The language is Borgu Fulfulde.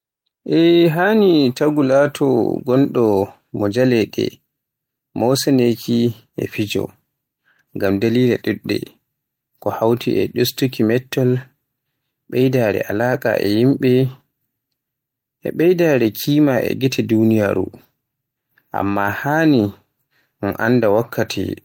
E haani taagu laato ngonɗo mo Jaleeɗe e mosinaaki e fijo, ngam dalila ɗuɗɗe, ko hawti e ɗustuki mettol, ɓeydaare àlaka e yimɓe, e ɓeydaare kima e gite duniyaaru. Amma haani un annda wakkati